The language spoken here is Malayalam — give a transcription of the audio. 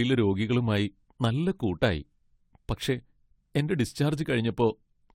രോഗികളുമായി നല്ല കൂട്ടായി, പക്ഷെ എന്റെ ഡിസ്ചാർജ് കഴിഞ്ഞപ്പൊ